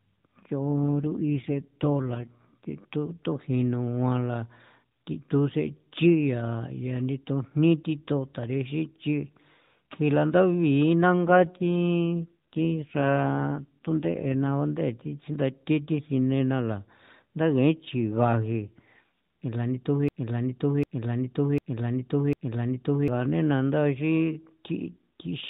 nch'o ruixen thoola thi totojinu guanla thi thu see chiyaa yaa thi tu jni ni to tarexichi jii landa bigi'i na ngaa thi thi xra tunde'e nathi ndee xi ntha thi thi sine nala nda ngee chji ngaa ngee enlanitojia ngee nei na nandaxi thjii thi